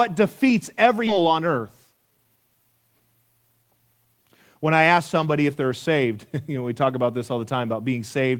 defeats every soul on earth. When I ask somebody if they're saved, you know, we talk about this all the time about being saved